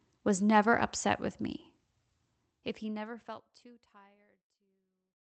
was never upset with me? If he never felt too tired to